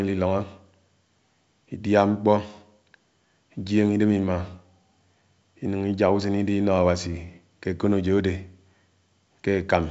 ililoñg idiá mkpó, ijiène idém imáá nnúng iják usén adé inó Awasi ke àkóné adé ké àkám